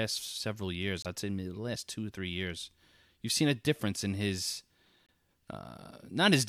last several years. I'd say the last two or three years, you've seen a difference in his. Uh, not his